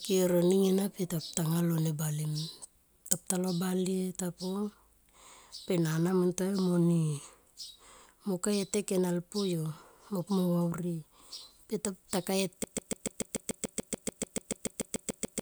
kie roning ena pe tapu talo bale tapu pe rana munta yo monie ka e teke nal pu yo mo pu mo vauri i pe ta ka e